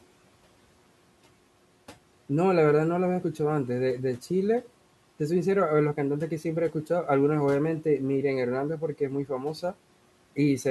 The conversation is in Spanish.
No, la verdad no los había escuchado antes. De, de Chile, te soy sincero, a los cantantes que siempre he escuchado, algunos obviamente Miriam Hernández porque es muy famosa y se